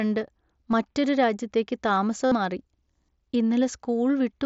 front മറ്റൊരു രാജ്യത്തേക്ക് താമസം മാറി, ഇന്നലെ സ്കൂൾ വിട്ടുപോയി